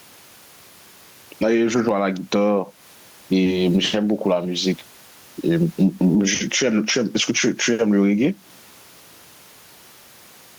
Et je joue à la guitare et j'aime beaucoup la musique. Et, mm, mm, je- tu aimes, tu aimes- est-ce que tu, tu aimes le reggae?